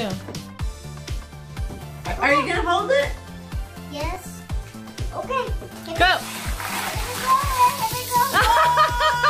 Oh. Are you gonna hold it? Yes. Okay. Go.